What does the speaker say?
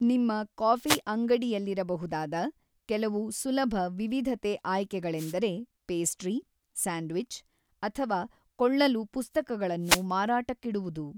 ನಿಮ್ಮ ಕಾಫಿಅಂಗಡಿಯಲ್ಲಿರಬಹುದಾದ ಕೆಲವು ಸುಲಭ ವಿವಿಧತೆ ಆಯ್ಕೆಗಳೆಂದರೆ ಪೇಸ್ಟ್ರಿ, ಸ್ಯಾಂಡ್ವಿಚ್ ಅಥವಾ ಕೊಳ್ಳಲು ಪುಸ್ತಕಗಳನ್ನು ಮಾರಾಟಕ್ಕಿಡುವುದು .